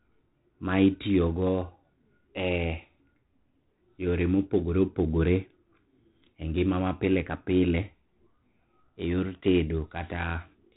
ma itiyogo e eyore ma ogore opogore e ngimawa pile ka pile eyor tedo kata